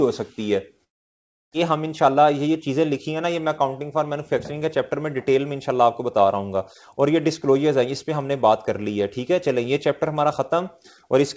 हो सकती है ये हम इनशाला ये ये चीज़ें लिखी हैं ना ये मैं अकाउंटिंग फॉर मैनुफैक्चरिंग के चैप्टर में डिटेल में इनशाला आपको बता रहा हूँ और ये डिस्क्लोजर्स हैं इस पर हमने बात कर ली है ठीक है चलें ये चैप्टर हमारा ख़त्म और इसके